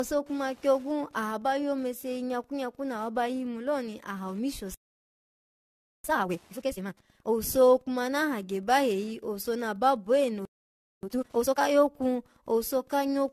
owuso kuma kyogwu aha ba yo meseyi nyakwu nyakwu nawa ba yimu lo ni aha omisho saha we ifu kese man, owuso kuna na hagye baheyi owuso na ba bo eno, otu, owuso kayokwu, owuso kanyokwu,